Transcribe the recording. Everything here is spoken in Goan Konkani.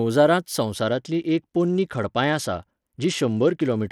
केओंझारांत संवसारांतली एक पोरनी खडपांय आसा, जी शंबर किलोमीटर.